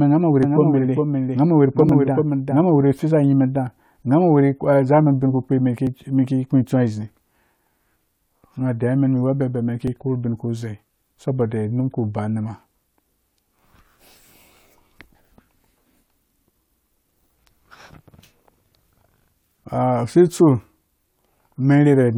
man nghamɔɔ quri kpom men irhe nghamɔɔ da nghamɔɔ wuri fise nyemen dã nghamɔɔ wuri dzaa ubinkpi men ku tsuwa zi na deiwa men iwu biraba men ki korhu ubir ku zei saboda num ku ba numa au se tsu men